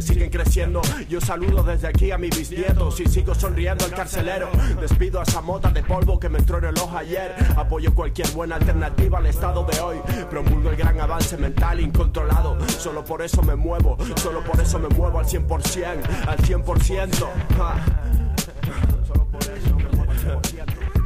siguen creciendo yo saludo desde aquí a mis bisnietos y sigo sonriendo al carcelero, despido a esa mota de polvo que me entró en el ojo ayer. Apoyo cualquier buena alternativa al estado de hoy. Promulgo el gran avance mental incontrolado. Solo por eso me muevo, solo por eso me muevo al 100%, al 100%. Solo por eso me muevo al 100%.